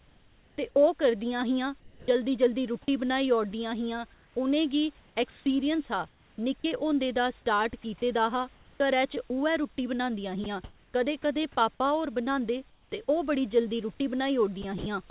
ते ओह् करदियां हियां जल्दी जल्दी रुट्टी बनाई औड़दियां हियां उ'नें गी एक्सपिरिंस हा निक्के होंदे दा स्टार्ट कीते दा हा घरै च उ'ऐ रुट्टी बनांदियां हियां कदें कदें पापा होर बनांदे ते ओह् बड़ी जल्दी रुट्टी बनाई ओड़दियां हियां